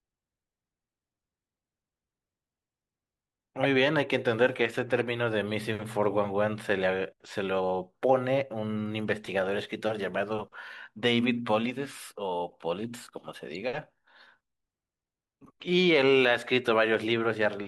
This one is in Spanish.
Muy bien, hay que entender que este término de Missing 411 se le, se lo pone un investigador escritor llamado David Polides o Politz, como se diga, y él ha escrito varios libros y ha